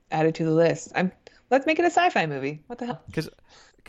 Add it to the list. I'm. Let's make it a sci-fi movie. What the hell? Because